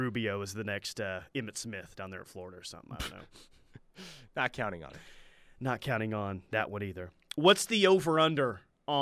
Rubio is the next uh, Emmitt Smith down there at Florida or something. I don't know. not counting on it. Not counting on that one either. What's the over under